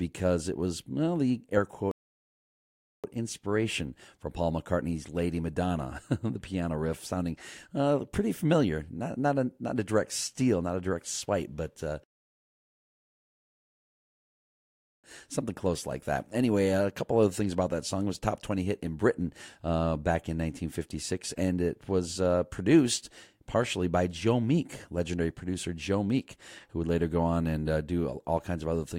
because it was, well, the air quote inspiration for Paul McCartney's Lady Madonna, the piano riff sounding uh, pretty familiar. Not, not, a, not a direct steal, not a direct swipe, but uh, something close like that. Anyway, a couple other things about that song was top 20 hit in Britain uh, back in 1956, and it was uh, produced partially by Joe Meek, legendary producer Joe Meek, who would later go on and uh, do all kinds of other